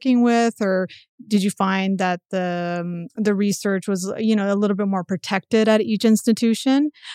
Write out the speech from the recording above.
with, or did you find that the um, the research was you know a little bit more protected at each institution?